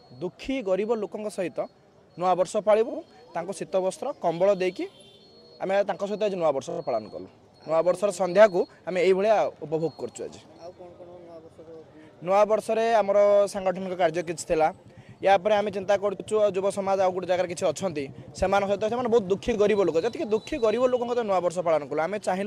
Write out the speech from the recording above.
দুঃখী গরিব লোক সহিত নূয়া বর্ষ পাড়ু তাঁর শীতবস্ত্র কম্বল দিয়ে ଆମେ ତାଙ୍କ ସହିତ ଆଜି ନୂଆ ବର୍ଷ ପାଳନ କଲୁ ନୂଆ ବର୍ଷର ସନ୍ଧ୍ୟାକୁ ଆମେ ଏଇଭଳିଆ ଉପଭୋଗ କରୁଛୁ ଆଜି ନୂଆ ବର୍ଷରେ ଆମର ସାଙ୍ଗଠନିକ କାର୍ଯ୍ୟ କିଛି ଥିଲା ইয়াপরে আমি চিন্তা করছু যুব সমাজ আউ গোটে জায়গায় কিছু অনেক সে সহ সে বহু দুঃখী গরিব লোক যেত দুঃখী গরিব লোক সহ নূবর্ষ পালন কলু আমি